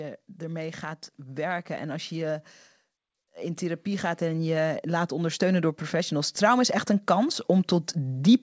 je ermee gaat werken en als je in therapie gaat en je laat ondersteunen door professionals. Trauma is echt een kans om tot dieper